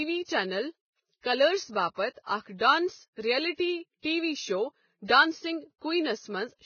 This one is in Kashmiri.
وی چینل کلرز باپتھ اکھ dance reality T V show dancing queens منٛز